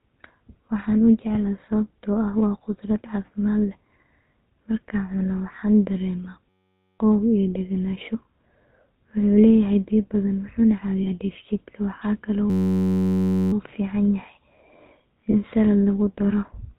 Waxan ujecla sababto ah waa qudrad caafimad leh marka cuno waxan dareema on iyo deegnansho wuxuu leyahay biyo badan wuxuna caawiya defshidka, waxa kale uu u fican yahay in >cs[salad lugu daaro